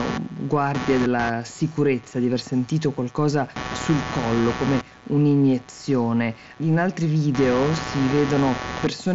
guardia della sicurezza di aver sentito qualcosa sul collo come un'iniezione. In altri video si vedono persone